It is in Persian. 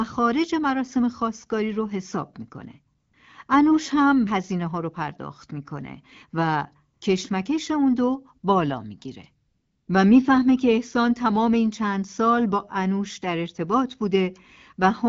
مخارج مراسم خواستگاری رو حساب میکنه انوش هم هزینه ها رو پرداخت میکنه و کشمکش اون دو بالا میگیره و میفهمه که احسان تمام این چند سال با انوش در ارتباط بوده و